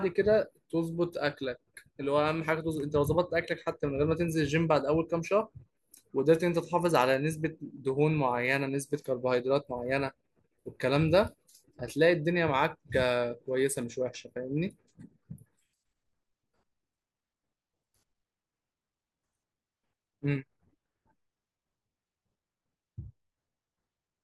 كده تظبط اكلك اللي هو اهم حاجه تظبط انت لو ظبطت اكلك حتى من غير ما تنزل الجيم بعد اول كام شهر وقدرت إن انت تحافظ على نسبه دهون معينه نسبه كربوهيدرات معينه والكلام ده هتلاقي الدنيا معاك آه، كويسه مش وحشه فاهمني امم